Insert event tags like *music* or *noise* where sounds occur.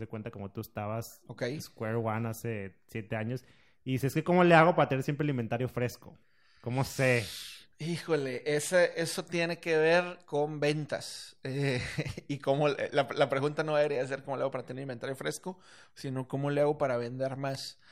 se cuenta como tú estabas Square One hace siete años. Y dice, es que ¿cómo le hago para tener siempre el inventario fresco? ¿Cómo sé? Híjole, ese, eso tiene que ver con ventas. Eh, *laughs* y cómo la, la, pregunta no debería ser cómo le hago para tener inventario fresco, sino cómo le hago para vender más.